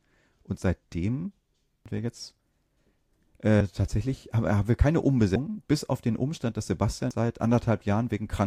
Und seitdem sind wir jetzt äh, tatsächlich, haben, haben wir keine Umbesetzung, bis auf den Umstand, dass Sebastian seit anderthalb Jahren wegen